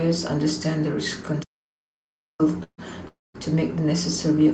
understand the constraints able to make the necessary